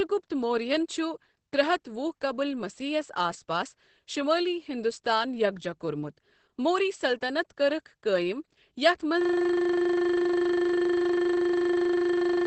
چندرگپت موریہن چھُ ترٛے ہتھ وُہ قبل مسیح یَس آس پاس شمٲلی ہندوستان یکجہ کوٚرمُت، موری سلطنت کٔرِکھ قٲئم یتھ منٛز